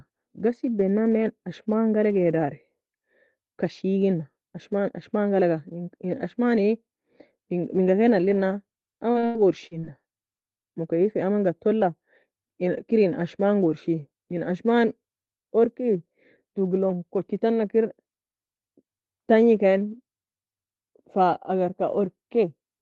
ghasibe nan nae ashman ga alagaie dari kashi egina ashman ashman galga, en ashmani menga ken alina aman log urshina مكيف aman ga toula kir en ashman ga urshi en ashman orki toug elon kochi tana kir tangei kan agarka fa orkie